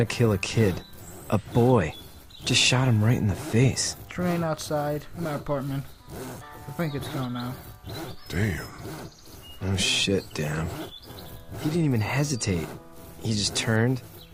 kill a kid. A boy. Just shot him right in the face. Train outside my apartment. I think it's gone now. Damn. Oh shit, damn. He didn't even hesitate. He just turned,